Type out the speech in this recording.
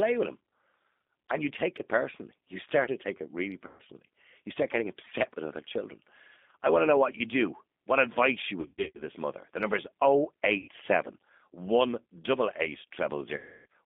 play with him? And you take it personally. You start to take it really personally. You start getting upset with other children. I want to know what you do. What advice you would give to this mother. The number is 087 188